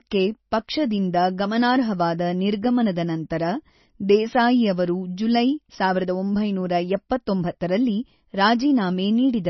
ಪಕ್ಷದಿಂದ ಗಮನಾರ್ಹವಾದ ನಿರ್ಗಮನದ ನಂತರ, ದೇಸಾಯಿ ಅವರು ಜುಲೈ ೧೯೭೯ ರಲ್ಲಿ ರಾಜೀನಾಮೆ ನೀಡಿದರು.